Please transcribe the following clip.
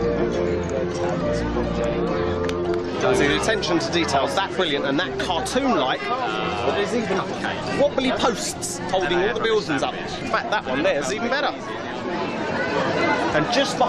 does. the attention to detail is that brilliant and that cartoon-like. That even wobbly posts holding all the buildings up. In fact, that one there is even better. And just